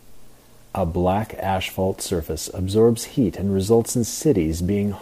A black asphalt surface absorbs heat and results in cities being